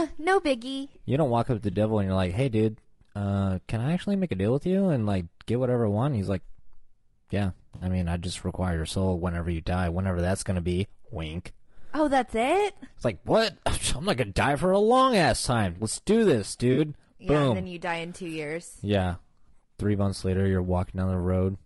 no biggie. You don't walk up to the devil and you're like, "Hey dude, uh, can I actually make a deal with you and like get whatever I want?" he's like, "Yeah. mean, I just require your soul whenever you die, whenever that's going to be." Wink. Oh, that's it? It's like, what? I'm not going to die for a long ass time. Let's do this, dude. Yeah, Boom. and then you die in two years. Yeah. Three months later, you're walking down the road,